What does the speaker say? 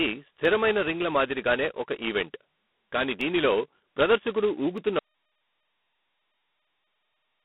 స్థిరమైన రింగ్ల మాదిరిగానే ఒక ఈవెంట్, కానీ దీనిలో ప్రదర్శకుడు ఊగుతున్నప్పుడు